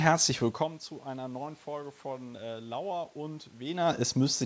herzlich willkommen zu einer neuen Folge von äh, Lauer und Wena. Es müsste